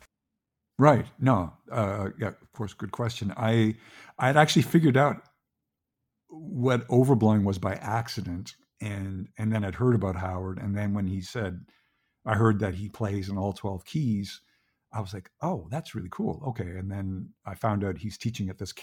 Right. No. Uh, yeah. Of course. Good question. I I had actually figured out what overblowing was by accident, and and then I'd heard about Howard, and then when he said, I heard that he plays in all twelve keys. I was like, oh, that's really cool. Okay. And then I found out he's teaching at this